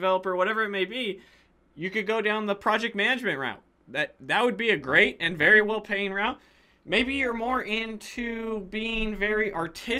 developer, whatever it may be, you could go down the project management route. That that would be a great and very well paying route. Maybe you're more into being very artistic